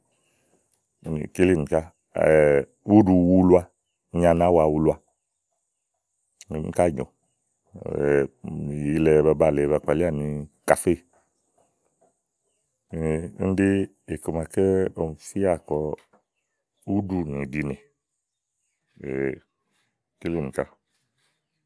úni kílinì ká úɖu wulua ùú nyi ani áwa wulua nì ilɛ ba balèe ba kpalíà ni kàféè úni ɖi iku maké ɔmi fíà kɔ úɖu ìɖine kílinì ká